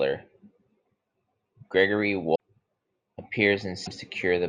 healer, Gregory Wolfe, appears and seems to cure the